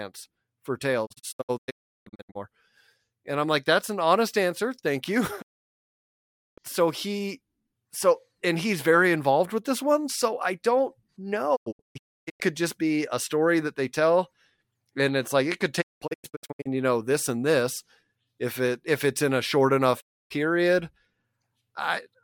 pants for tails so they don't have them anymore and i'm like that's an honest answer thank you so he so and he's very involved with this one so i don't know he it could just be a story that they tell and it's like it could take place between you know this and this if it if it's in a short enough period i